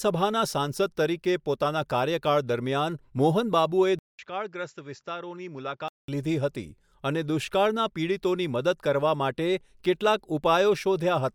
રાજ્યસભાના સાંસદ તરીકે પોતાના કાર્યકાળ દરમિયાન મોહન બાબુએ દુષ્કાળગ્રસ્ત વિસ્તારોની મુલાકાત લીધી હતી અને દુષ્કાળના પીડિતોની મદદ કરવા માટે કેટલાક ઉપાયો શોધ્યા